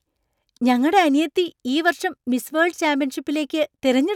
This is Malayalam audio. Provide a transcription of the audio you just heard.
ഞങ്ങടെ അനിയത്തി ഈ വർഷം മിസ് വേൾഡ് ചാമ്പ്യൻഷിപ്പിലേക്ക്